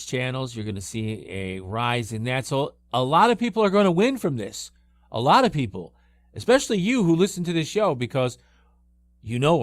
channels. You're going to see a rise in that. So a lot of people are going to win from this. A lot of people, especially you who listen to this show because you know